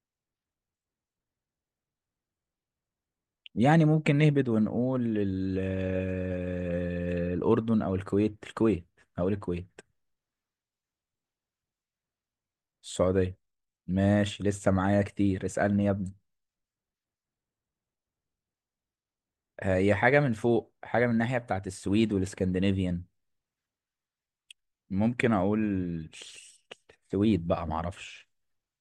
يعني ممكن نهبد ونقول ال- الأردن أو الكويت الكويت هقول الكويت السعودية ماشي لسه معايا كتير اسألني يا ابني آه، هي حاجة من فوق حاجة من الناحية بتاعت السويد والاسكندنافيان ممكن أقول السويد بقى معرفش